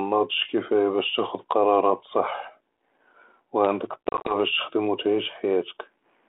נאד׳ג כאפיה באש תאח׳ד קראראת סח, וענדכ טאקה אנו תעיש חיאתכּ,